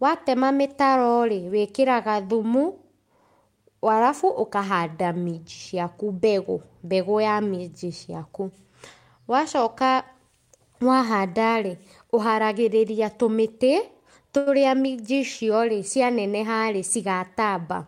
Watema mĩtaro-rĩ, wĩkĩraga thumu, arabu ũkahanda minji ciaku mbegũ, mbegũ ya minji ciaku. Wacoka wa handa-rĩ, ũharagĩrĩria tũmĩtĩ, tũrĩa minji icio-rĩ cianeneha-rĩ cigatamba.